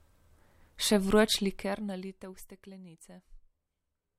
Še vroč liker nalijte v steklenice.